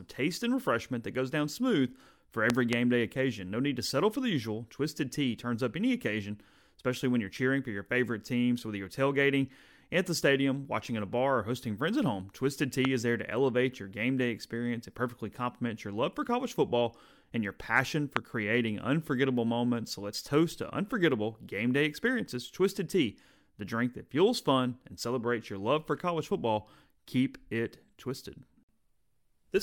of taste and refreshment that goes down smooth for every game day occasion. No need to settle for the usual. Twisted Tea turns up any occasion, especially when you're cheering for your favorite team. So, whether you're tailgating, at the stadium, watching in a bar, or hosting friends at home, Twisted Tea is there to elevate your game day experience. It perfectly complements your love for college football and your passion for creating unforgettable moments. So let's toast to unforgettable game day experiences. Twisted Tea, the drink that fuels fun and celebrates your love for college football. Keep it twisted. This